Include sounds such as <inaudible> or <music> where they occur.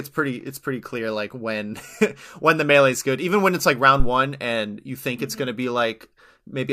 it's pretty it's pretty clear like when <laughs> when the melee is good, even when it's like round one and you think mm-hmm. it's going to be like maybe